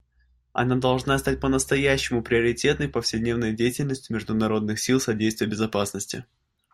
Она должна стать по-настоящему приоритетной в повседневной деятельности международных сил содействия безопасности.